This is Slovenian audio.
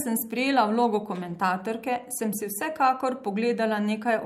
sem sprejela vlogo komentatorke, sem si vsekakor pogledala nekaj